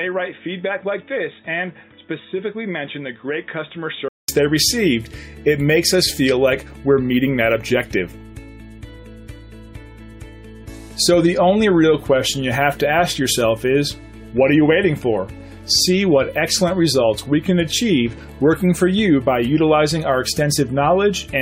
they write feedback like this and specifically mention the great customer service they received, it makes us feel like we're meeting that objective. So, the only real question you have to ask yourself is what are you waiting for? See what excellent results we can achieve working for you by utilizing our extensive knowledge